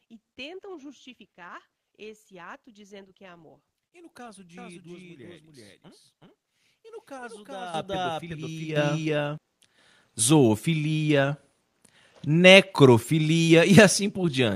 e tentam justificar esse ato dizendo que é amor? E no caso de duas mulheres? Hum? E no caso da pedofilia, zoofilia, necrofilia e assim por diante.